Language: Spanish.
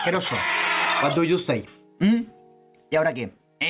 asqueroso. What do you say? ¿Mm? ¿Y ahora qué? Eh,